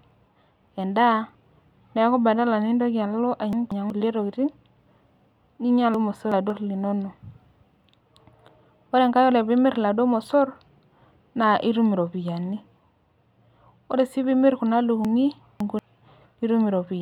endaa neaku  badala nintoki alo ainyang'u nkulie tokitin ninya oladuo mossorr linono. Ore engai ore piimirr laduo mossor naa itum iropiyani. Ore aii piimirr kuna lukunguni nitum iropiani